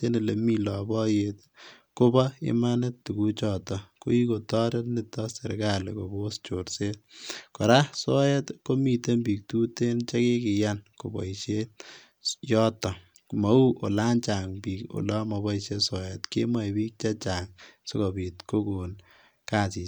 en ole mi loboyet koboo imanit tukuchoton, kokikotoret niton sirkali kobos chorset, koraa soet komiten bik tuten chekikiyan koboisien yoton mou olan chang bik olon moboisie soet kemoe bik chechang sikobit kogon